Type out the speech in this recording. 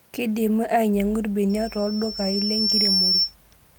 Keidimi anyiang'u irbenia tooldukai lenkiremore.